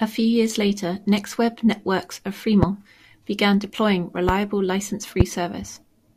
A few years later NextWeb Networks of Fremont began deploying reliable license free service.